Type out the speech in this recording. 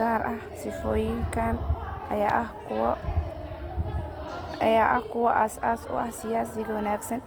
gaar ah. Sifooyinkan ayaa ah kuwa aas aas u ah siyaasiga wanaagsan